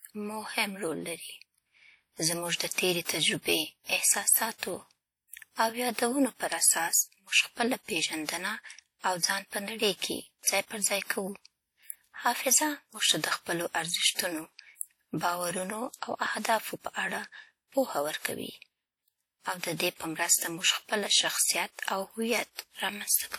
مهم رول لري. زموږ د تېرې تجربې، احساساتو، او یادونو پراساس، موږ خپله پېژندنه او ځان په نړۍ کې ځای پر ځای کوو. حافظه موږ ته د خپلو ارزښتونو، باورونو او اهدافو په اړه پوهه ورکوي، او د دې په مرسته موږ خپله شخصیت او هویت رامنځته